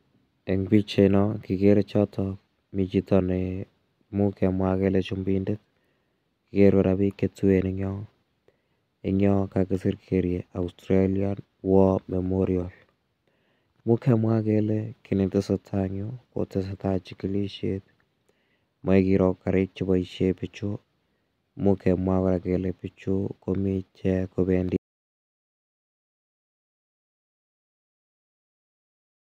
En pichait noon kikere choton chito nei much amwa ale chumindet kikere kora bik chetuen en Yoon kakisr kele Australia war memorial ko kemwa kele kinetesetai en Yoon kotesetai chikilisiet Mae kiro Karik cheboisien bichon imuch kemwae kele bichu kobendii